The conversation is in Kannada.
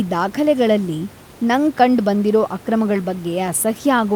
ದಾಖಲೆಗಳಲ್ಲಿ ನಂಗ್‌ ಕಂಡ್‌ಬಂದಿರೋ ಅಕ್ರಮಗಳ್‌ ಬಗ್ಗೆ ಅಸಹ್ಯ